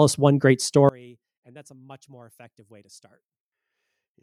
us one great story. And that's a much more effective way to start.